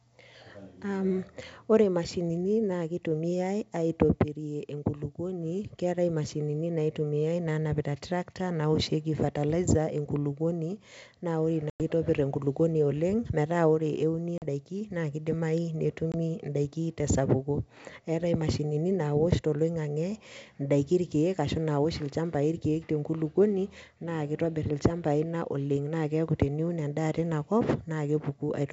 Ore imashinini naa keitumiai aitobirie enkulukuoni, keatai imashinini naitumia naanapita tractor naoshieki fertilizer naoshieki enkulukuoni, naa ore Ina ekeitobir enkulukuoni oleng' metaa ore euni indaiki naake eidimayu netumi indaiki tesapuko. Eatai imashinini naosh toloing'ang'e indaiki ilkeek, ashu indaiki tolchamba ilkeek te enkulukuoni naa keitobir ilchambai Ina oleng'. Na keaku teniun endaa teina kop naa kepuku